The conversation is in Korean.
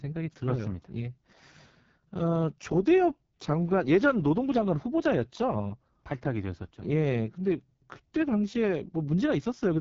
생각이 들어요. 그렇습니다. 예. 어, 조대엽 장관 예전 노동부 장관 후보자였죠. 발탁이 됐었죠. 예. 근데 그때 당시에 뭐 문제가 있었어요.